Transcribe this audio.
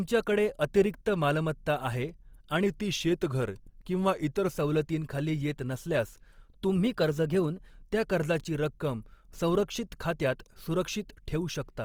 तुमच्याकडे अतिरिक्त मालमत्ता आहे आणि ती शेतघर किंवा इतर सवलतींखाली येत नसल्यास, तुम्ही कर्ज घेऊन त्या कर्जाची रक्कम संरक्षित खात्यात सुरक्षित ठेवू शकता.